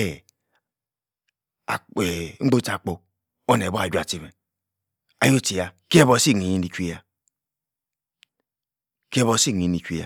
akpeeh-ingbitchi-akpo, ohn-nie-buah jwuah tchi meh ah-you-tchi yah kiebuor ai-nihn indichwui-yah kiebuor sinhi ni-chwui-yah,